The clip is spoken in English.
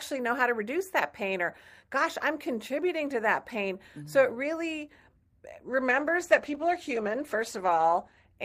actually know how to reduce that pain, or gosh, I'm contributing to that pain. Mm-hmm. So it really remembers that people are human, first of all,